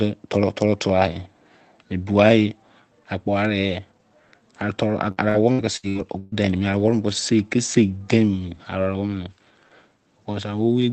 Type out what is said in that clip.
ke tor-n tha ebhgha eh awon boh sei the sei dere me fgbeni